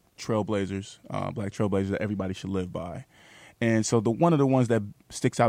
trailblazers, uh, black trailblazers that everybody should live by. And so the one of the ones that sticks out